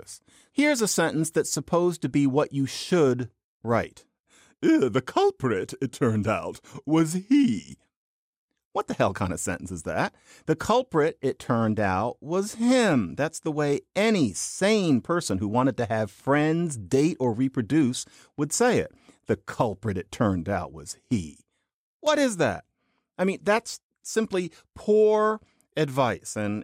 Here's a sentence that's supposed to be what you should write. Ew, eh, the culprit, it turned out, was he. What the hell kind of sentence is that? The culprit, it turned out, was him. That's the way any sane person who wanted to have friends, date, or reproduce would say it. The culprit, it turned out, was he. What is that? I mean, that's simply poor advice. And